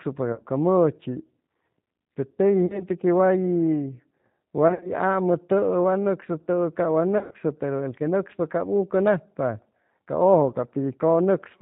cap ca mʉchi pe teji gente que way way amʉtʉʉ wa nʉcsʉtʉʉ cap wa nʉcsʉ pero el que nʉcspa cap ucʉnajpa ca ʉjʉ ca pid hʉy cʉnʉcspa